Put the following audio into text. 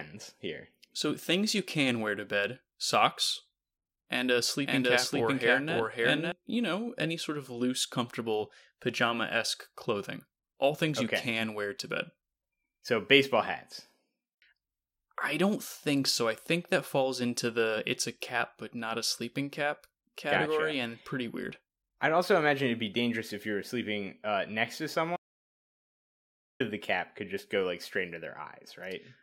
cans here. So things you can wear to bed: socks and a sleeping cap or hairnet, and you know any sort of loose, comfortable pajama esque clothing. All things okay. you can wear to bed. So baseball hats. I don't think so. I think that falls into the it's a cap but not a sleeping cap category gotcha. and pretty weird. I'd also imagine it'd be dangerous if you were sleeping uh, next to someone of the cap could just go like straight into their eyes, right?